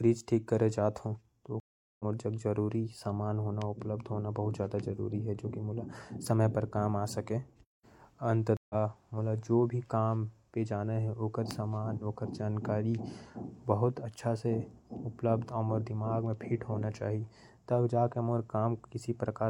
के काम करे बर जात हो तो। मोके और सारा समान के होना जरूरी है।